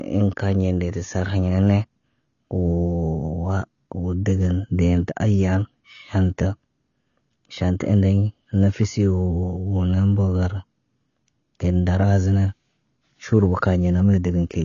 en kanɟen le te sara haɲ ne. Woo wah wo degen ndee tə ayen. Ʃanta, ʃanta ẽdeɲ nafasi woo nambar wara, ken ndarazenə. Ʃurba kanɟe na mə dədən